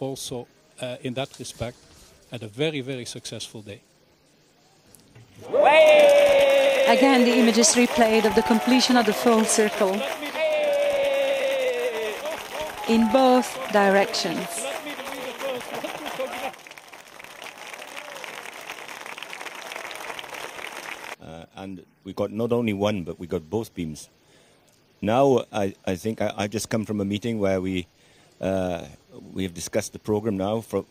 also uh, in that respect at a very, very successful day. Again, the is replayed of the completion of the full circle in both directions. Uh, and we got not only one, but we got both beams now I, I think I, I just come from a meeting where we uh, we have discussed the program now for,